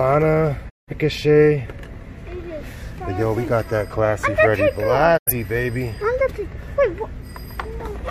Lana, Ricochet. But yo, we got that classy Freddie Blassie, baby. We